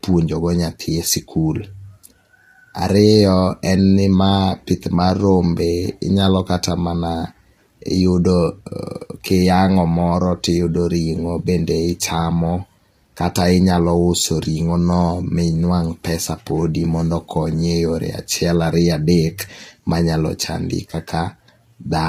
puonjogo nyathi e sikul. Ariyo en ni ma pith mar rombe, inyalo kata mana yudo kiyang'o moro tiyudo ring'o bende ichamo. Kata inyalo uso ring'ono minwang' pesa podi mondo konyi e yore achiel ariyo adek manyalo chandi kaka